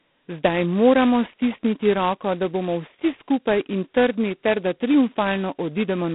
Zdaj moramo stisniti roko, da bomo vsi skupaj in trdni ter da triumfalno odidemo